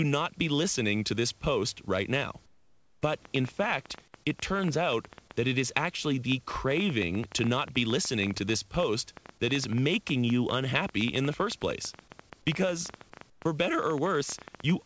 not be listening to this post right now. But in fact, it turns out that it is actually the craving to not be listening to this post that is making you unhappy in the first place. Because, for better or worse, you are